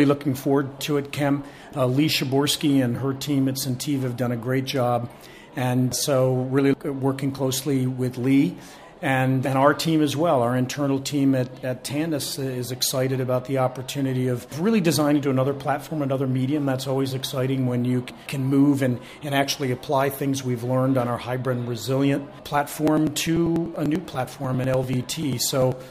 looking forward to it, Kim. Uh, Lee Shaborsky and her team at Centiva have done a great job. And so, really working closely with Lee and, and our team as well, our internal team at, at Tandus is excited about the opportunity of really designing to another platform, another medium. That's always exciting when you can move and, and actually apply things we've learned on our hybrid and resilient platform to a new platform in LVT. So